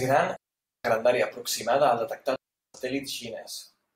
gran grandària aproximada al detectat satèl·lit xinès.